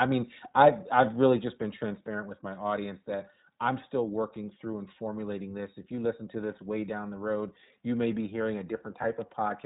I mean, I've, I've really just been transparent with my audience that I'm still working through and formulating this. If you listen to this way down the road, you may be hearing a different type of podcast